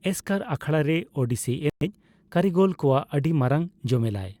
ᱮᱥᱠᱟᱨ ᱟᱠᱷᱲᱟᱨᱮ ᱳᱲᱤᱥᱤ ᱮᱱᱮᱡ ᱠᱟᱹᱨᱤᱜᱚᱞ ᱠᱚᱣᱟᱜ ᱟᱹᱰᱤ ᱢᱟᱨᱟᱝ ᱡᱚᱢᱮᱞᱟᱭ ᱾